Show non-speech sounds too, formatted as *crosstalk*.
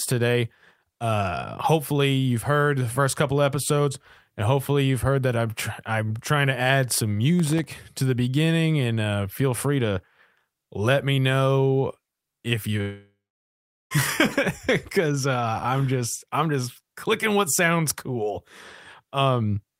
today, uh, hopefully you've heard the first couple episodes, and hopefully you've heard that I'm tr- I'm trying to add some music to the beginning, and uh, feel free to let me know if you because *laughs* uh, i'm just i'm just clicking what sounds cool um